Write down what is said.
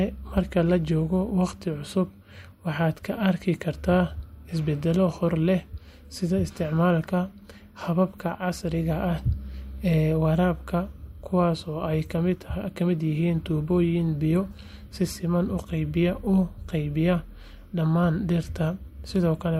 marka laga joogo waqti cusub waxaad ka arki kartaa isbedello hor leh sida isticmaalka hababka casriga ah ee waraabka kuwaas oo ay ka mid yihiin tuubooyin biyo si siman u qaybiya dhamaan dhirta sidoo kale